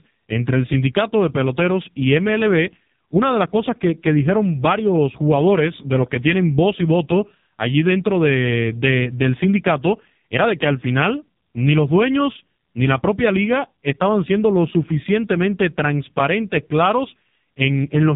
entre el sindicato de peloteros y MLB, una de las cosas que, dijeron varios jugadores de los que tienen voz y voto allí dentro de, de, del sindicato era de que al final ni los dueños ni la propia liga estaban siendo lo suficientemente transparentes, claros en, los